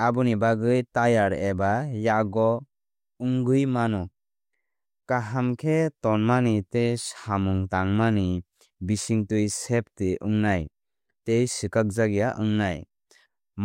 aboni bagwi tyre eba yago wngwi mano. Kaham khe tonmani tei samung tangmani bisingtwi kaham jaga wngnai tei swkakjakya wngnai.